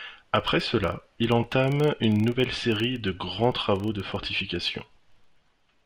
Après cela, il entame une nouvelle série de grands travaux de fortifications.